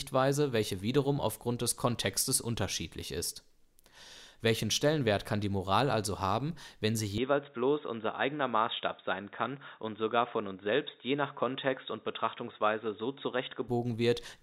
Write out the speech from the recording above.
Sichtweise, welche wiederum aufgrund des Kontextes unterschiedlich ist. Welchen Stellenwert kann die Moral also haben, wenn sie jeweils bloß unser eigener Maßstab sein kann und sogar von uns selbst je nach Kontext und Betrachtungsweise so zurechtgebogen wird,